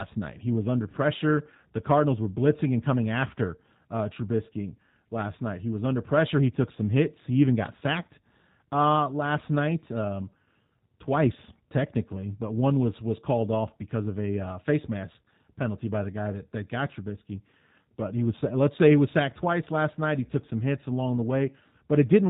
last night. He was under pressure. The Cardinals were blitzing and coming after uh, Trubisky last night. He was under pressure. He took some hits. He even got sacked uh, last night um, twice, technically, but one was was called off because of a uh, face mask penalty by the guy that, that got Trubisky. But he was let's say he was sacked twice last night. He took some hits along the way, but it didn't